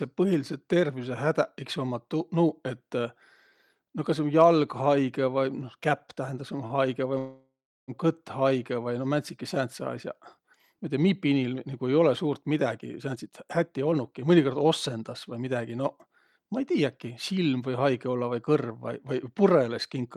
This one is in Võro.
põhilidsõq tervüsehädq iks ummaq tuu, nuuq, et no kasvai jalg haigõ vai noh käpp tähendäs om haigõ vai om kõtt haigõ vai. No määntsegiq sääntseq as'aq. Ma'i tiiäq, miiq pinil nigu ei olõq suurt midägi sääntsit häti olnuki. Mõnikõrd ossõndas vai midägi noq. Ma ei tiiäki. Silm või haigõ ollaq vai kõrv vai vai purõlõs kinkagi,